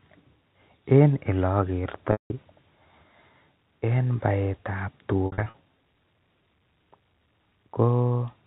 Eng ele agertoi eng baet ab tugaah ko